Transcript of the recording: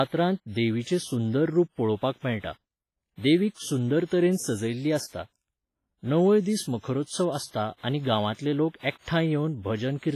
नवरात्रांत देवीचें सुंदर रुप पळोवपाक मेळटा. देवीक सुंदर तरेन सजयल्ली आसता. णवय दीस मखरोत्सव आसता आनी गांवांतले लोक एकठांय येवन भजन